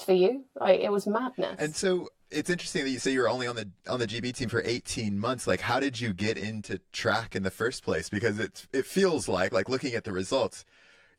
for you. Like, it was madness. And so it's interesting that you say you were only on the on the GB team for 18 months. Like, how did you get into track in the first place? Because it it feels like like looking at the results,